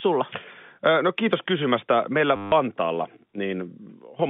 sulla? No kiitos kysymästä. Meillä Vantaalla, niin homma